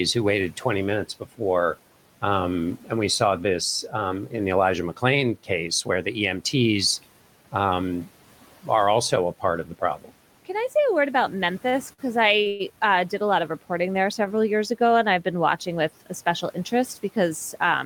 who waited 20 minutes before. Um, and we saw this um, in the Elijah McClain case where the EMTs um, are also a part of the problem. Can I say a word about Memphis? Because I uh, did a lot of reporting there several years ago, and I've been watching with a special interest because um,